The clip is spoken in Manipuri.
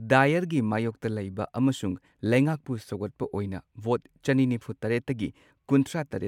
ꯗꯥꯏꯌꯔꯒꯤ ꯃꯥꯌꯣꯛꯇ ꯂꯩꯕ ꯑꯃꯁꯨꯡ ꯂꯩꯉꯥꯛꯄꯨ ꯁꯧꯒꯠꯄ ꯑꯣꯏꯅ ꯚꯣꯠ ꯆꯅꯤ ꯅꯤꯐꯨ ꯇꯔꯦꯠꯇꯒꯤ ꯀꯨꯟꯊ꯭ꯔꯥ